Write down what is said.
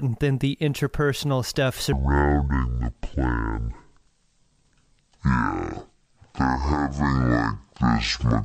than the interpersonal stuff surrounding the plan. Yeah. They're having like this